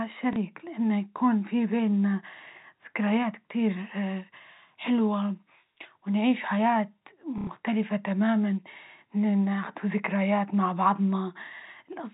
الشريك لأنه يكون في بينا ذكريات كثير حلوة، ونعيش حياة مختلفة تماما. إن ناخدوا ذكريات مع بعضنا،